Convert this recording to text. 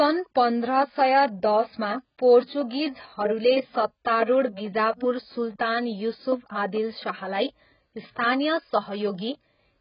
सन् पन्ध्र सय दसमा, पोर्चुगिजहरूले सत्तारूढ बिजापुर सुल्तान युसुफ आदिल शाहलाई स्थानीय सहयोगी,